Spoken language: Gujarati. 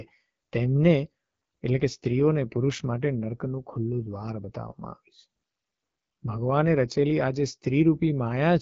તેમને એટલે કે સ્ત્રીઓને પુરુષ માટે નર્કનું ખુલ્લું દ્વાર બતાવવામાં આવ્યું છે ભગવાને રચેલી આ જે સ્ત્રીરૂપી માયા